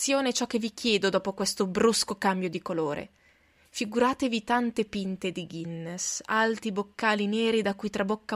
ciò che vi chiedo dopo questo brusco cambio di colore. Figuratevi tante pinte di Guinness, alti boccali neri da cui trabocca